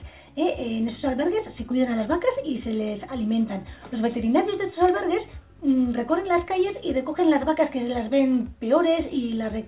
Eh, en esos albergues se cuidan a las vacas y se les alimentan. Los veterinarios de estos albergues mm, recorren las calles y recogen las vacas que se las ven peores y las